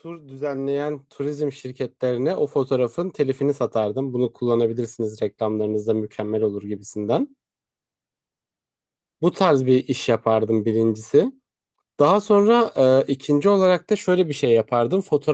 tur düzenleyen turizm şirketlerine o fotoğrafın telifini satardım. Bunu kullanabilirsiniz reklamlarınızda mükemmel olur gibisinden. Bu tarz bir iş yapardım birincisi. Daha sonra e, ikinci olarak da şöyle bir şey yapardım.